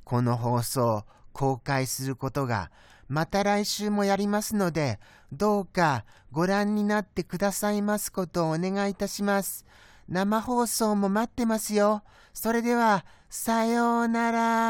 この放送、公開することが。また来週もやりますので、どうかご覧になってくださいますことをお願いいたします。生放送も待ってますよ。それでは、さような